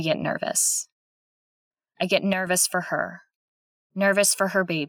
get nervous. I get nervous for her, nervous for her